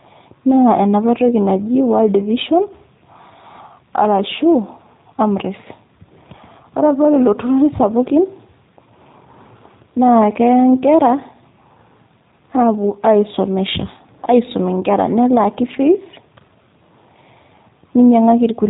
naa enapa toki naji World Vision, arashu Amref. Ore apa lelo turrurri sapukin, naa keya nkera, apuo aisomesha. Aisum inkera nelaki fees, ninyang'aki irkulie